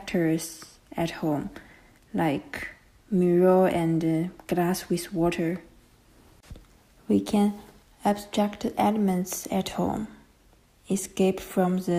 reflectors at home, like mirror and uh, glass with water. We can abstract elements at home. Escape from the